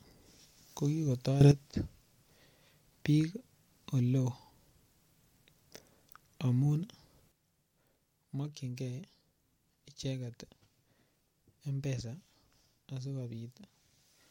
ko kotoret bik Oleo amun mokyingei icheget mpesa asikobit